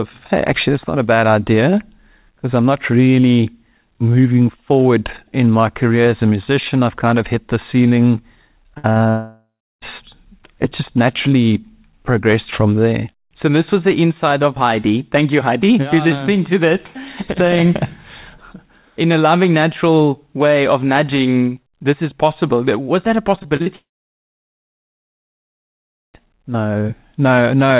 of, hey, actually, that's not a bad idea because I'm not really moving forward in my career as a musician. I've kind of hit the ceiling um, and it just naturally progressed from there. So this was the inside of Heidi. Thank you, Heidi, yeah, for listening to this, saying, in a loving, natural way of nudging, this is possible. Was that a possibility No, no, no.